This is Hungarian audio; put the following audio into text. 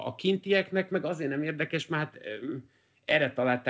a kintieknek meg azért nem érdekes, mert hát, erre találták